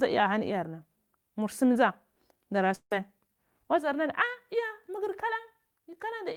to ahaniya iyarna mur sum dza ddara sumai wazanan ni mini iya mumu gu ghalun a yi kalan duyja